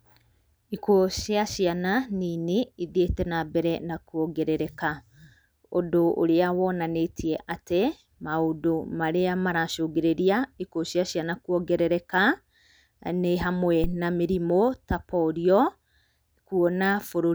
Ikuũ cia ciana nini ithiĩte nambere na kuongerereka. Ũndũ ũrĩa wonanĩtie atĩ maũndũ marĩa maracũngĩrĩria ikuũ cia ciana kuongerereka nĩ hamwe na mĩrimũ ta polio, kuona bũrũri